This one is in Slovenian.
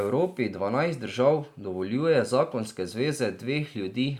Evropi dvanajst držav dovoljuje zakonske zveze dveh ljudi